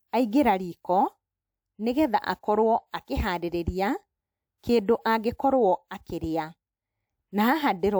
aingĩra riko nĩgetha akorwo akĩharĩrĩria kĩndũ angĩkorwo akĩrĩa. Na haha